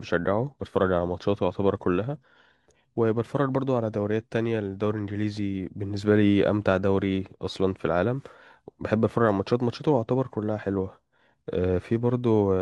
بشجعه بتفرج على ماتشاته يعتبر كلها وبتفرج برضو على دوريات تانية الدوري الانجليزي بالنسبة لي امتع دوري اصلا في العالم بحب اتفرج على ماتشات ماتشاته يعتبر كلها حلوه آه، في برضو